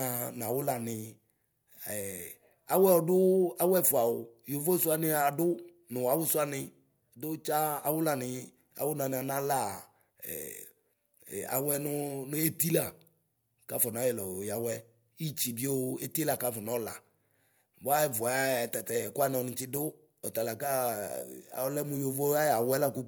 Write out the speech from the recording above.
nawulani ɛɛ awɛ ɔdua awefua o: yovosuani adu nuu awusuani; du tsaa awulani awunani analaa ɛɛ awɛ nusi netila kafɔnayɔɛ laoo yowie. Itsibioo etila kafɔnɔla, bua ɛvʋɛa atatɛkuani ɔnatsidu ɔtalaka ɔlɛnu yovo ayawɛ la kuuke